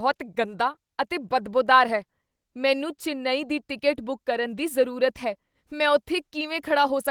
ਬਹੁਤ ਗੰਦਾ ਅਤੇ ਬਦਬੋਦਾਰ ਹੈ। ਮੈਨੂੰ ਚੇਨੱਈ ਦੀ ਟਿਕਟ ਬੁੱਕ ਕਰਨ ਦੀ ਜ਼ਰੂਰਤ ਹੈ, ਮੈਂ ਉੱਥੇ ਕਿਵੇਂ ਖੜ੍ਹਾ ਹੋ